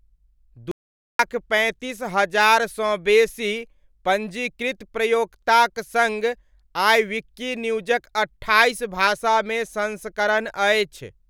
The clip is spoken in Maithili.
दू लाख पैँतीस हजारसँ बेसी पञ्जीकृत प्रयोक्ताक सङ्ग आइ विकिन्यूजक अट्ठाइस भाषामे संस्करण अछि।